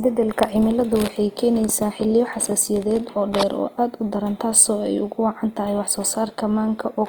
Isbeddelka cimiladu waxay keenaysaa xilliyo xasaasiyadeed oo dheer oo aad u daran taasoo ay ugu wacan tahay wax soo saarka manka oo